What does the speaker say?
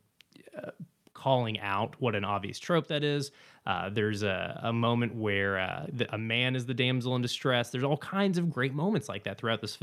Uh, calling out what an obvious trope that is. Uh, there's a, a, moment where uh, the, a man is the damsel in distress. There's all kinds of great moments like that throughout this